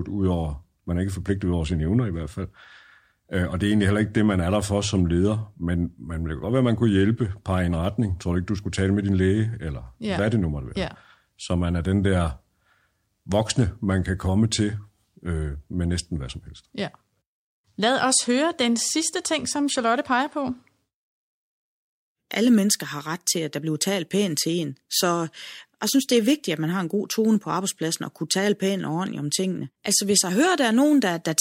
udover man er ikke forpligtet ud over sine evner i hvert fald. Øh, og det er egentlig heller ikke det, man er der for som leder, men man vil godt være, at man kunne hjælpe par i en retning. Tror du ikke, du skulle tale med din læge, eller yeah. hvad det nu måtte være? Yeah. Så man er den der voksne, man kan komme til øh, med næsten hvad som helst. Ja. Yeah. Lad os høre den sidste ting, som Charlotte peger på. Alle mennesker har ret til, at der bliver talt pænt til en, så jeg synes, det er vigtigt, at man har en god tone på arbejdspladsen og kunne tale pænt og ordentligt om tingene. Altså, hvis jeg hører, der er nogen, der, der